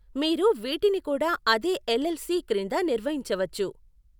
మీరు వీటిని కూడా అదే ఎల్ఎల్సి క్రింద నిర్వహించవచ్చు.